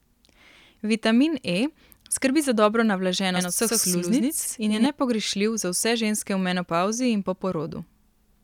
Vitamin E skrbi za dobro navlaženost vseh sluznic in je nepogrešljiv za vse ženske v menopavzi in po porodu.